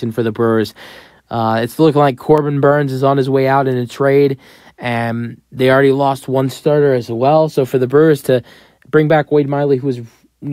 for the Brewers. Uh, it's looking like Corbin Burnes is on his way out in a trade, and they already lost one starter as well. So for the Brewers to bring back Wade Miley, who was you